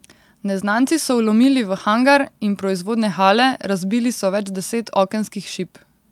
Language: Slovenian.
Neznanci so vlomili v hangar in proizvodne hale, razbili so več deset okenskih šip.